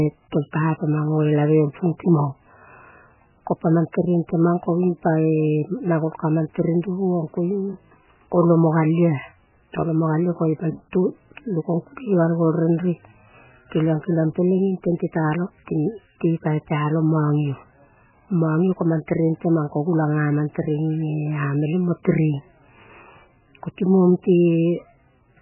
toltaio pamang ngoela ong pungokimang ko pamang tereng temang koing pae na gol kamang tereng ruruong koiung olomo gal ioa. Olomo gal io ko io kong kule gal gol renre keliang, keliang peleng ing tente ting tetai tealong mong io. Mong io komang tereng temang ko gulang ngamang nginge. Ameleng mo tereng. Ko timo mute